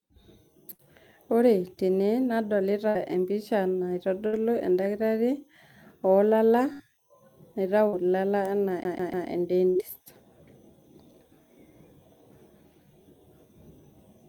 ore tene nadolita empisha naitodolu endakitari oolala naitau ilala enaa endentist..